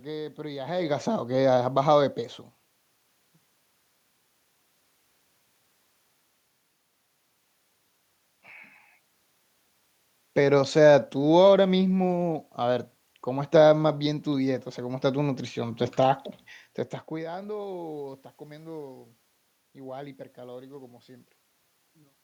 que, pero ya has adelgazado, que ya has bajado de peso. Pero, o sea, tú ahora mismo, a ver, ¿cómo está más bien tu dieta? O sea, ¿cómo está tu nutrición? ¿Te estás, te estás cuidando o estás comiendo igual hipercalórico como siempre? No.